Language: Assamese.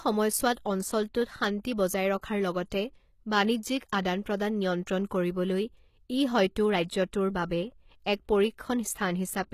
সময়ছোৱাত অঞ্চলটোত শান্তি বজাই ৰখাৰ লগতে বাণিজ্যিক আদান প্ৰদান নিয়ন্ত্ৰণ কৰিবলৈ ই হয়তো ৰাজ্যটোৰ বাবে এক পৰীক্ষন স্থান হিচাপে